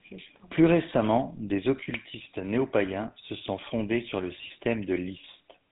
Plus récemment, des occultistes néo-païens se sont fondés sur le système de List.